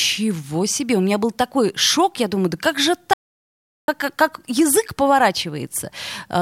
ничего себе. У меня был такой шок. Я думаю, да как же так как, как, язык поворачивается э,